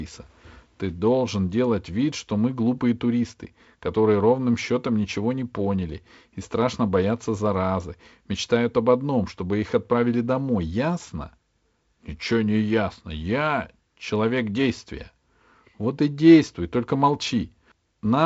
Алиса. Ты должен делать вид, что мы глупые туристы, которые ровным счетом ничего не поняли и страшно боятся заразы, мечтают об одном, чтобы их отправили домой. Ясно? Ничего не ясно. Я человек действия. Вот и действуй, только молчи. Нам